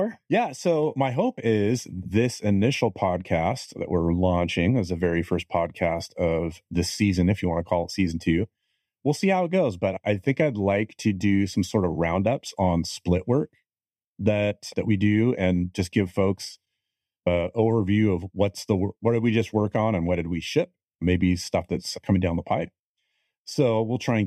Yeah. So, my hope is this initial podcast that we're launching as the very first podcast of the season, if you want to call it season two, we'll see how it goes. But I think I'd like to do some sort of roundups on split work that that we do, and just give folks a overview of what's the what did we just work on and what did we ship. Maybe stuff that's coming down the pipe. So we'll try and